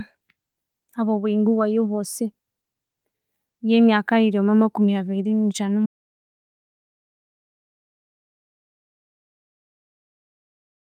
habwe obuyingo bwaghe obwosi ye myaka eyiri mwa abiri ni thanu